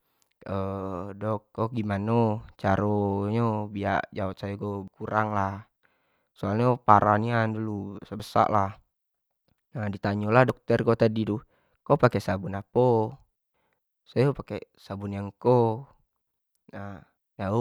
dok gimano caro nyo biak jerawat sayo berkurang lah, soal nyo parah nia dulu besak-besak lah, di tanyo lah dokter tadi tu kau pak sabun apo, sayo pake sabun yang ko nah